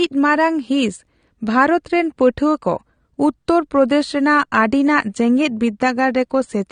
ᱢᱤᱫ ᱢᱟᱨᱟᱝ ᱦᱤᱸᱥ ᱵᱷᱟᱨᱚᱛ ᱨᱮᱱ ᱯᱟᱹᱴᱷᱣᱟᱹ ᱠᱚ ᱩᱛᱛᱚᱨ ᱯᱨᱚᱫᱮᱥ ᱨᱮᱱᱟᱜ ᱟᱹᱰᱤᱱᱟᱜ ᱡᱮᱜᱮᱫ ᱵᱤᱨᱫᱽᱟᱹᱜᱟᱲ ᱨᱮᱠᱚ ᱥᱮᱪᱮᱫ